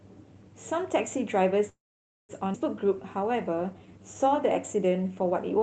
some taxi drivers on Facebook group however saw the accident for what it